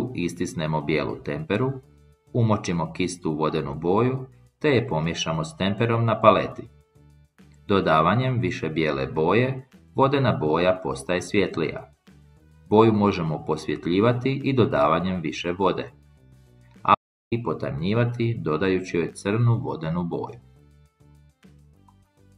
istisnemo bijelu temperu, umočimo kistu u vodenu boju te je pomiješamo s temperom na paleti. Dodavanjem više bijele boje, vodena boja postaje svjetlija. Boju možemo posvjetljivati i dodavanjem više vode, ali i potamnjivati dodajući joj crnu vodenu boju.